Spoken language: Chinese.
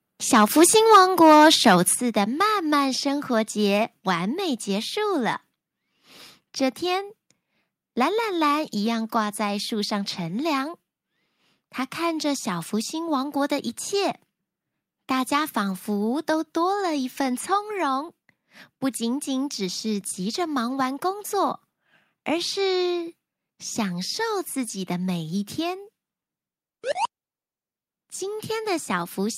小福星王国首次的漫漫生活节完美结束了。这天，蓝蓝蓝一样挂在树上乘凉，他看着小福星王国的一切，大家仿佛都多了一份从容，不仅仅只是急着忙完工作，而是享受自己的每一天。今天的小福